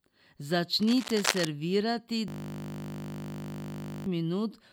Začnite servirati minut